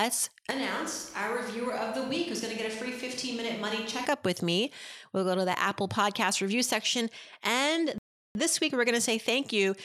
let's announce our reviewer of the week who's going to get a free 15 minute money checkup with me. We'll go to the Apple Podcast review section. And this week, we're going to say thank you